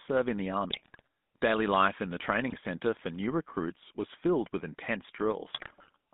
serve in the army. Daily life in the training center for new recruits was filled with intense drills.